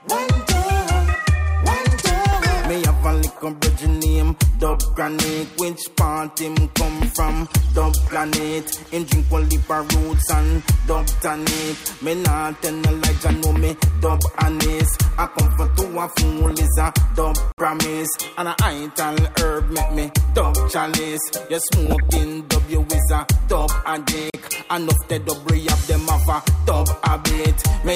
Dominic and Virgin name Dub Granite Which part him come from? Dub Planet Him drink one liver roots and Dub Tonic Me not tell no lie, I know me Dub Anis I come for to a fool is a Dub Promise And a ital herb make me Dub Chalice You smoking Dub, you is a Dub Addict Enough the Dub rehab, them have a Dub habit Me